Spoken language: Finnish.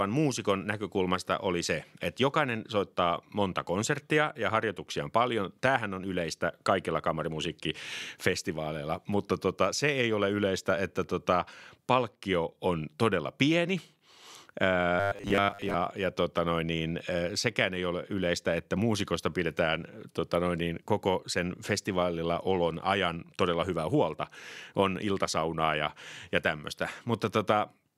muusikon näkökulmasta oli se, että jokainen soittaa monta konserttia ja harjoituksia on paljon. Tämähän on yleistä kaikilla kamarimusiikkifestivaaleilla, mutta tota, se ei ole yleistä, että tota, palkkio on todella pieni äh, – ja, ja, ja tota noin, niin, äh, sekään ei ole yleistä, että muusikosta pidetään tota noin, niin, koko sen festivaalilla olon ajan todella hyvää huolta. On iltasaunaa ja, ja tämmöistä. Mutta tota,